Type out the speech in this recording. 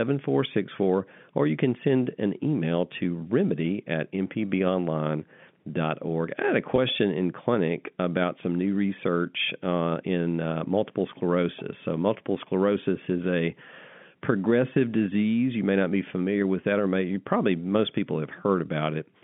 7464. Or you can send an email to remedy at mpbonline.org. I had a question in clinic about some new research uh, in uh, multiple sclerosis. So, multiple sclerosis is a progressive disease. You may not be familiar with that, or may, you probably most people have heard about it.